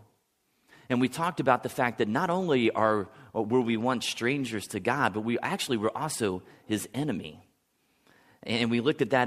And we talked about the fact that not only are, were we once strangers to God, but we actually were also his enemy. And we looked at that